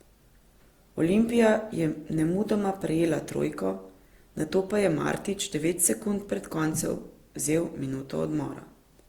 Olimpija je nemudoma prejela trojko, nato pa je Martić devet sekund pred koncem vzel minuto odmora.